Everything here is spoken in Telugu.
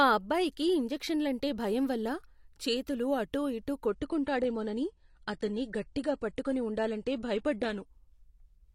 మా అబ్బాయికి ఇంజెక్షన్లంటే భయం వల్ల చేతులు అటూఇటూ కొట్టుకుంటాడేమోనని అతన్ని గట్టిగా పట్టుకొని ఉండాలంటే భయపడ్డాను.